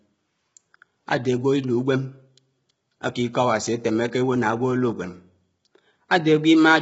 ádé áywó íùgwèm áké íkó Áwási áteméké áwó ná ágwó ólú úgwém. Ádé ágwó ímá